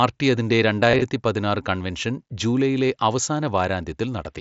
Party അതിന്റെ രണ്ടായിരത്തി പതിനാറ് കൺവെൻഷൻ ജൂലൈയിലെ അവസാന വാരാന്ത്യത്തിൽ നടത്തി.